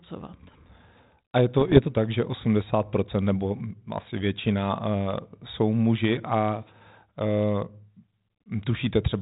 pracovat. A je to, je to tak, že 80% nebo asi většina uh, jsou muži a uh, tušíte třeba,